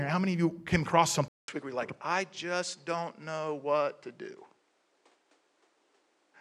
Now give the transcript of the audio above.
here, how many of you came across something this week where you're like, I just don't know what to do?